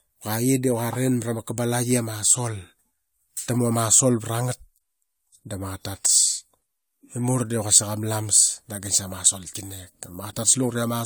kua ye de quaren merama kabalaqi i ama so. Tamu ama sol vrangat da ma qaqat tatas. I murl de quasik ama lamas da ma qaqet ta tak sama solki nek. Ma qaqet tatas lungure ama